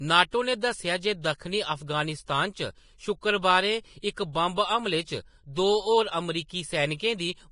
NATO ने दस्सेआ जे दक्खनी अफगानिस्तान च शुक्रेंकरबारें इक बंब हमले च दो होर अमरीकी सैनिकें दी